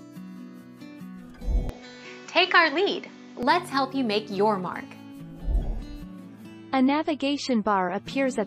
Take our lead. Let's help you make your mark. A navigation bar appears at